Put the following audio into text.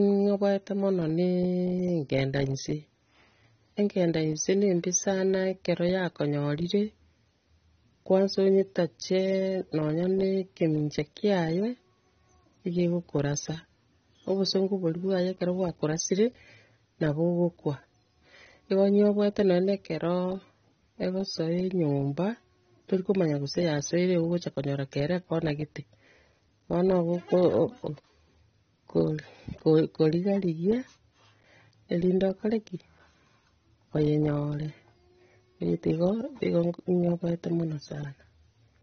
ng'oboete mono, ne e- enkenda inse, enkenda inse, ne mbe sana ekero yakonyorire, kwanza onyetache nonye nekemincha kiaye kiaye, igaeoko korasa. Obosongo boria buaye ekero bwakorasire, nabo ogokwa. Igo nyioboete noonye kero egosoa enyomba, torikomanya gose yasoire, eyiogocha konyora kere ekona gete. Bono eigo oko oko- kor- ko- korigarigia, erinde okore ki? Oyenyore. Eng'iti igo, igo, igo- nko- nyieoboete mono sana.